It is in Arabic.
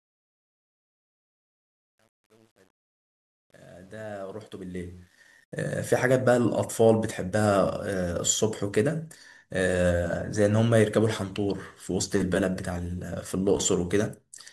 بتخليك أكنك قاعد في جو حلو آه، ده روحته بالليل آه، في حاجات بقى للأطفال بتحبها آه، الصبح وكده آه، زي إن هم يركبوا الحنطور في وسط البلد بتاع ال... في الأقصر وكده